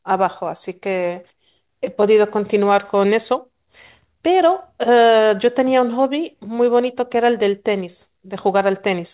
abajo, así que he podido continuar con eso. Pero eh, yo tenía un hobby muy bonito que era el del tenis, de jugar al tenis.